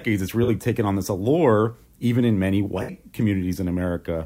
decades, it's really taken on this allure, even in many white communities in America